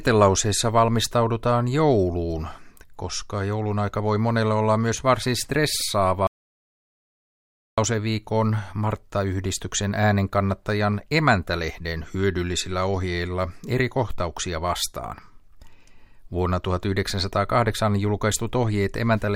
mietelauseissa valmistaudutaan jouluun, koska joulun aika voi monelle olla myös varsin stressaavaa. mietelauseviikon Martta-yhdistyksen kannattajan emäntälehden hyödyllisillä ohjeilla eri kohtauksia vastaan. Vuonna 1908 julkaistut ohjeet emäntälehden